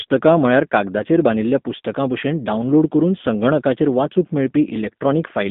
पुस्तकां म्हळ्यार कागदाचेर बांदिल्ल्या पुस्तकांभशेन डावनलोड करून संगणकाचेर वाचूंक मेळपी इलॅक्ट्रॉनिक फायली.